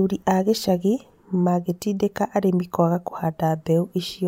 Athuri a gĩcagi makĩtindĩka arĩmi kwaga kuhanda mbeũ icio